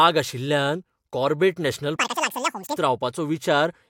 वाग आशिल्ल्यान Corbett national पार्काच्या लागसल्ल्या होमस्टेंत रावपाचो विचार